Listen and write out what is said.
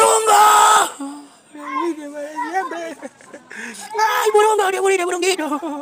Burungo! ¡Laurita siempre! ¡Ay, Burungo! ¡Te muriste, Burunguito!